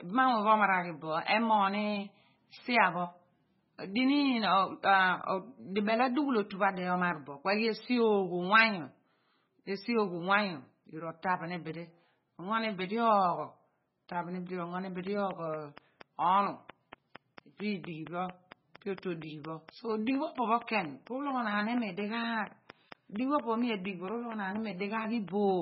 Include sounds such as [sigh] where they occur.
anmuuny pho omaraghi bo emogh mi sia pho di niin [hesitation] di bel a dughul otu adie omaar pho ku eghi esi gogh uwanyn esi oogh uwanyn yoor ro taphni bidi gno bidi oogho taph ni bidi ro gno bidi ogho onu ipe idighi epe otu odighi pho so odighi pho opo khen ru loghaan imi dighaagh odighi pho opo pho mi adigh bo ru loghaan imi dighaagh iboom